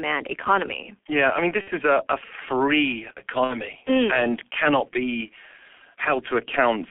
demand economy. Yeah, I mean, this is a, a free economy mm. and cannot be held to account